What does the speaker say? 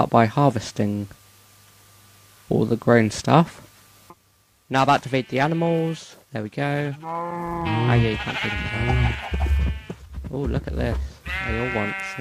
by harvesting all the grown stuff. Now about to feed the animals, there we go. Oh yeah, you can't feed them. Oh look at this don't want